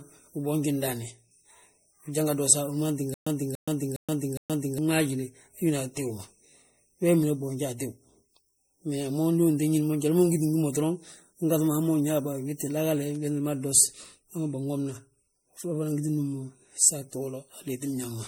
wi boonji ndaani wi janga dosa wi ma tíngani waajile, wina tiẃ ma; Wee mida boonja a tíw, me mo ndu unñín mo njali ma ungiti ngi wi ma doroŋ ungaŧi mo hamma unñaa bà wi, uu ttin lagale, wédi ma dos, hamma binwomi wi. We fana ngitin núm mo saagu wolo a liitin biñaŋ ma.